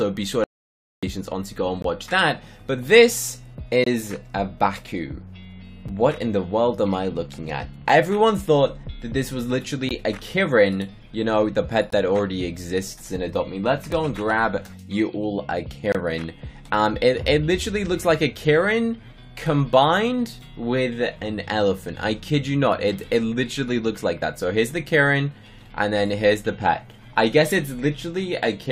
be sure notifications on to go and watch that. But this is a Baku. What in the world am I looking at? Everyone thought that this was literally a Kirin, you know, the pet that already exists in Adopt Me. Let's go and grab you all a Kirin. Um, it, it literally looks like a Kirin combined with an elephant. I kid you not. It, it literally looks like that. So here's the Karen, and then here's the pet. I guess it's literally a